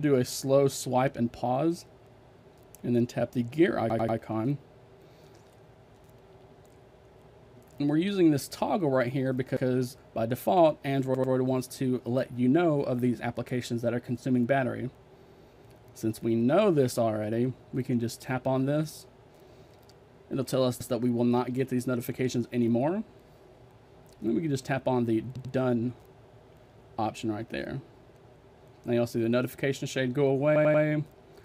do a slow swipe and pause and then tap the gear icon. And we're using this toggle right here because by default, Android wants to let you know of these applications that are consuming battery. Since we know this already, we can just tap on this It'll tell us that we will not get these notifications anymore. And then we can just tap on the done option right there. Now you'll see the notification shade go away.